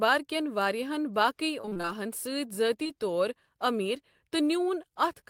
کٮ۪ن واریاہن باقٕے عمراہن سۭتۍ ذٲتی طور أمیر تہٕ نیوٗن اتھ